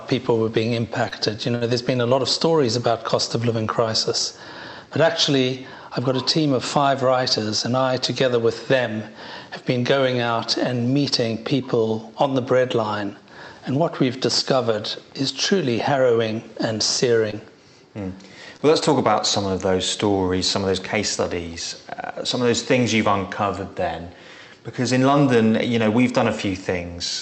people were being impacted. You know, there's been a lot of stories about cost of living crisis, but actually, I've got a team of five writers, and I, together with them, have been going out and meeting people on the breadline. And what we've discovered is truly harrowing and searing. Mm. Well, let's talk about some of those stories, some of those case studies, uh, some of those things you've uncovered then. Because in London, you know, we've done a few things